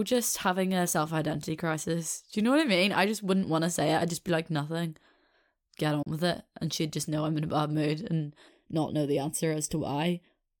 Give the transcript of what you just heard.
just having a self identity crisis. Do you know what I mean? I just wouldn't want to say it. I'd just be like, Nothing. Get on with it. And she'd just know I'm in a bad mood and not know the answer as to why.